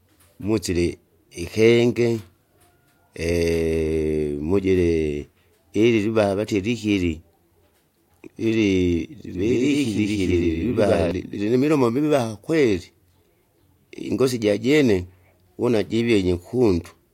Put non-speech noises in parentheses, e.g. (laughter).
Musile ikenge (noise) (hesitation) mujile, ili liva vatie likili, ili- livikuli likilili livaha lilinimilomo vivaha kweli. (noise) Ingosi jajene, wuna jivie jinkundu,